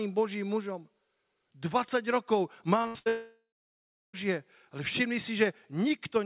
Božím mužom. 20 rokov mal na sebe Božie, ale všimni si, že nikto